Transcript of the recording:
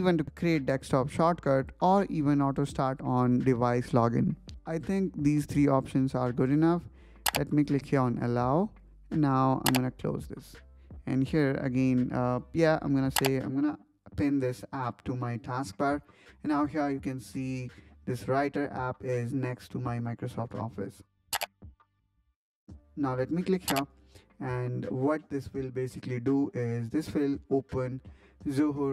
even to create desktop shortcut or even auto start on device login. I think these three options are good enough. Let me click here on allow. Now I'm gonna close this. And here again, uh, yeah, I'm gonna say I'm gonna pin this app to my taskbar. And now here you can see this writer app is next to my Microsoft Office. Now let me click here and what this will basically do is this will open Zoho